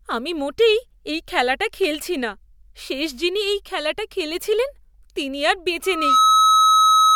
আমি মোটেই এই খেলাটা খেলছি না। শেষ যিনি এই খেলাটা খেলেছিলেন, তিনি আর বেঁচে নেই।